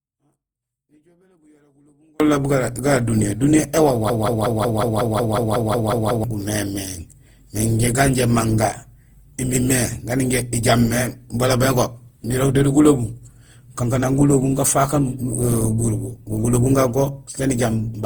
gololaal buga duniyee; duniyee éwaway, gumémééŋ; mais nang gan injé Manga imimé; gan injé ijaam mé balobégo nurok déré gulobum kankanang gulobum gafaak aan gurubo. Gulobum ga sén ijaam